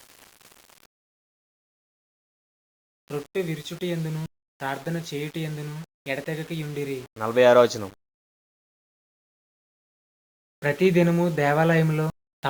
రొట్టె విరుచుటి ఎందును ప్రార్థన చేయుటి ఎందును ఎడతెగక నలభై ఆరో వచనం ప్రతి దినము దేవాలయంలో